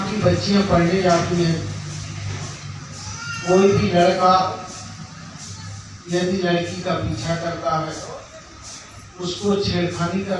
बच्चियां पढ़ने जाती हैं कोई भी लड़का यदि लड़की का पीछा करता है उसको छेड़खानी